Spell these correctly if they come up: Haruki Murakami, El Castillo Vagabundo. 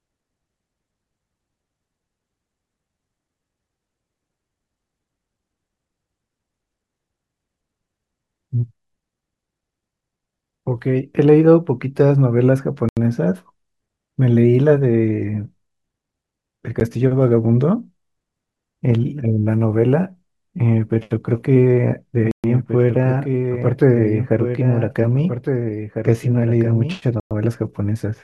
Mm. Ok, he leído poquitas novelas japonesas. Me leí la de El Castillo Vagabundo el- en la novela, eh, pero creo que de ahí en fuera, aparte de Haruki Murakami, casi no he leído muchas novelas japonesas,